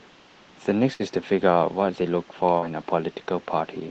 the next is to figure out what they looked for in A political party